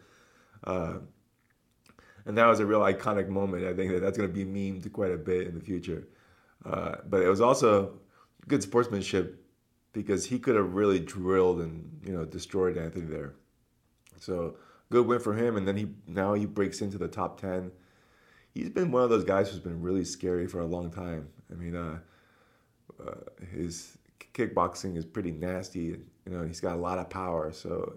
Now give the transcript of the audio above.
Uh, and that was a real iconic moment. I think that that's going to be memed quite a bit in the future. Uh, but it was also good sportsmanship because he could have really drilled and you know destroyed Anthony there. So good win for him. And then he now he breaks into the top ten. He's been one of those guys who's been really scary for a long time. I mean, uh, uh, his kickboxing is pretty nasty. You know, he's got a lot of power. So